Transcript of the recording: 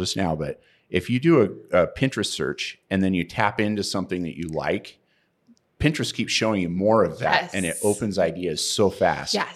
just now, but if you do a, a Pinterest search and then you tap into something that you like, Pinterest keeps showing you more of that yes. and it opens ideas so fast.